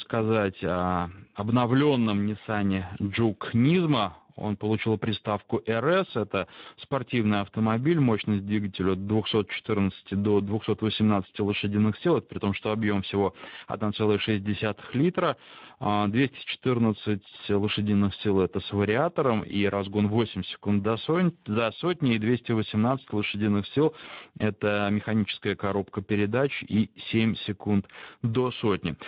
рассказать о обновленном Nissan Juke Nismo. Он получил приставку РС, это спортивный автомобиль, мощность двигателя от 214 до 218 лошадиных сил, это при том, что объем всего 1,6 литра, 214 а, лошадиных сил это с вариатором и разгон 8 секунд до, сотни. до сотни и 218 лошадиных сил это механическая коробка передач и 7 секунд до сотни.